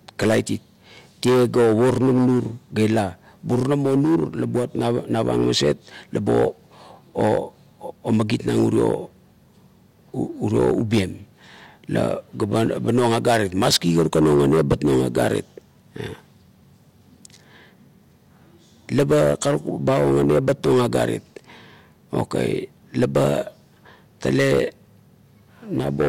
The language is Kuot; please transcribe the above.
kalait it, tie ga ovur nang nur ga ila burunam o nur la buat mavang maset la ba omagitnang uro ubien la ba nong agarit, maski laba karuk ongane abat ong a agarit. Leba karuk ba o ngane ebat nong agarit okei la ba tale